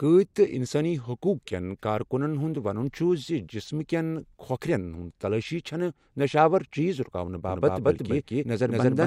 قٲدۍ تہٕ انسٲنی حقوق کٮ۪ن کارکُنن ہُنٛد ونُن چھُ زِ جِسمہٕ كٮ۪ن كھوكھرٮ۪ن ہنز تلٲشی چھنہٕ نشاور چیز رٗكاونہٕ باپتھ بٔلكہِ نظربنٛدَن